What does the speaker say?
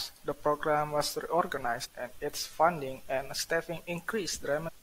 the program was reorganized, and its funding and staffing increased dramatically.